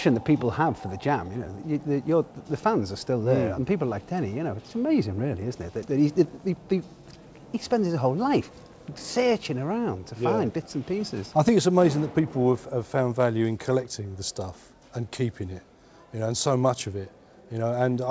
that people have for the jam, you know, you, the, your, the fans are still there, yeah. Hmm. and people like Denny, you know, it's amazing, really, isn't it? That, that he, he, he, he, spends his whole life searching around to yeah. find bits and pieces. I think it's amazing that people have, have, found value in collecting the stuff and keeping it, you know, and so much of it, you know, and